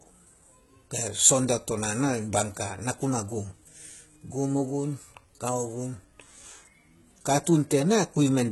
Kai son diao tonana in bangka, na ku na gum. Gum ogun, kao gun, katuun tena kui mendia